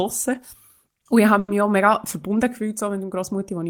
Und ich habe mich auch mega verbunden gefühlt so mit dem Großmutter, als